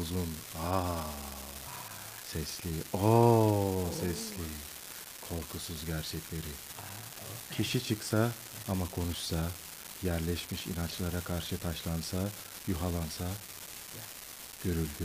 uzun a sesli o sesli korkusuz gerçekleri. Kişi çıksa ama konuşsa, yerleşmiş inançlara karşı taşlansa, yuhalansa, gürül